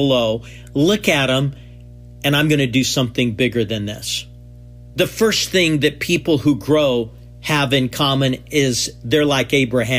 below, look at them, and I'm going to do something bigger than this. The first thing that people who grow have in common is they're like Abraham,